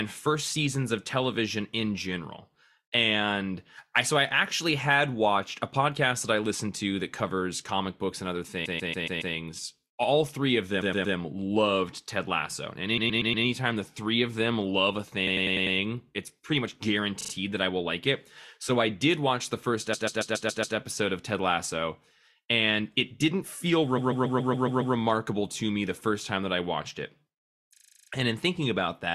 and first seasons of television in general. And I so I actually had watched a podcast that I listened to that covers comic books and other things. All three of them loved Ted Lasso. And anytime the three of them love a thing, it's pretty much guaranteed that I will like it. So I did watch the first episode of Ted Lasso and it didn't feel remarkable to me the first time that I watched it. And in thinking about